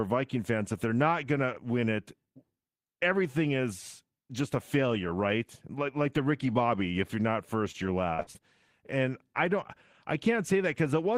Viking fans, if they're not going to win it, everything is just a failure, right? Like, like the Ricky Bobby, if you're not first, you're last. And I don't. I can't say that because it